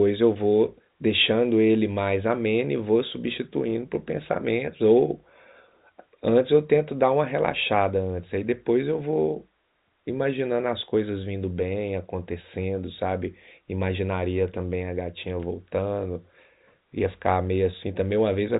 eu vou deixando ele mais ameno e vou substituindo por pensamentos ou Antes eu tento dar uma relaxada antes, aí depois eu vou imaginando as coisas vindo bem, acontecendo, sabe? Imaginaria também a gatinha voltando, ia ficar meio assim. Também uma vez